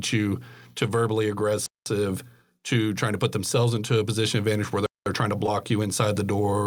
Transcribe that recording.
you, to verbally aggressive, to trying to put themselves into a position of advantage where they're trying to block you inside the door